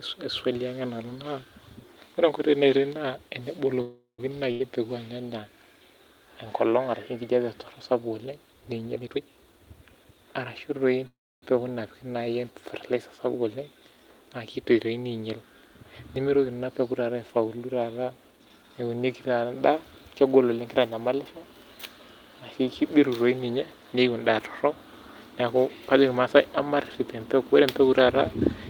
Ore enkoitoi naa tenebolokini naai embeku olnyanya enkolong ashu enkijape sapuk oleng ninye naitoi arashu dii tenepiki fatalaiza sapuk oleng naunieki taata naa kegol oleng kitanyamalisho ashu kibiru dii ninye neyiu imbaa torhok niaku ajoki ilmaasai matuun